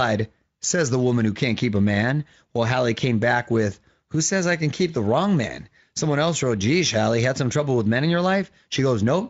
replied, Says the woman who can't keep a man. Well, Halle came back with, Who says I can keep the wrong man? Someone else wrote, Geez, Halle, had some trouble with men in your life? She goes, Nope,